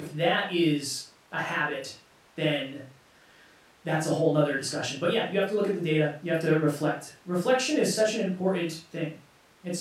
that is a habit, then that's a whole nother discussion. But yeah, you have to look at the data. You have to reflect. Reflection is such an important thing. It's